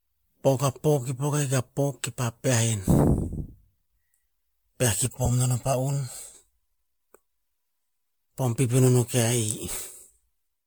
Pok a pok ki pok ahik a pok ki pa peha en, peha ki pom non o pa'un pom pip i no kea'ih.